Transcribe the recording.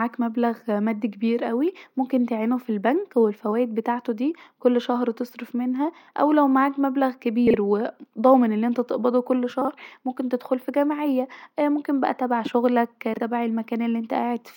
معاك مبلغ مادي كبير اوي ممكن تعينه في البنك وممكن بالفوايد بتاعته ديه كل شهر تصرف منها أو لو معاك مبلغ كبير وضامن أن انت تقبضه كل شهر ممكن تدخل في جمعيه ممكن بقي تبع شغلك تبع المكان الي انت قاعد